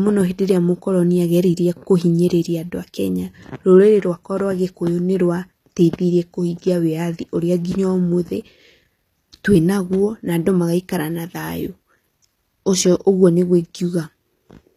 mũno hĩndĩ ĩrĩa mũkoroni ageririe kũhinyĩrĩria andũ a kenya. Rũrĩrĩ rwakwa rwa gĩkũyũ nĩ rwateithirie kũhingia wĩyathi ũrĩa nginya ũmũthĩ twĩ na guo, na andũ magaikara na thayũ. Ũcio ũguo nĩguo ingiuga.